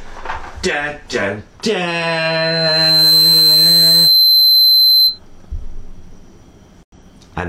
Da, da, da. And